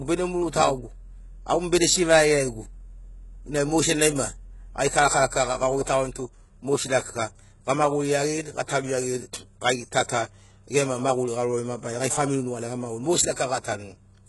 bene muru tagogu au mo bene sivarai iagigu nai mogesina naima gai karakara kika gagoitagoni tu mogesina kika gamaguri iagirini gatanu iagirini gai ta ta gema maguri garori mabarari nai gai famili nuganai gamagurini mogesin kika gatanuni